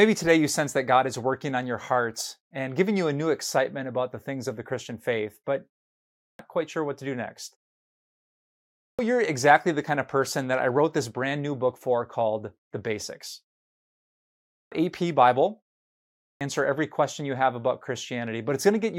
Maybe today you sense that God is working on your hearts and giving you a new excitement about the things of the Christian faith, but not quite sure what to do next. you're exactly the kind of person that I wrote this brand new book for called The Basics. AP Bible, answer every question you have about Christianity, but it's going to get you